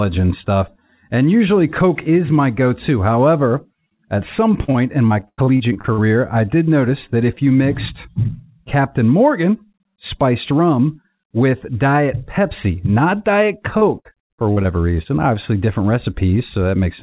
and stuff, and usually coke is my go-to. However, at some point in my collegiate career, I did notice that if you mixed Captain Morgan spiced rum with Diet Pepsi, not Diet Coke for whatever reason. Obviously, different recipes, so that makes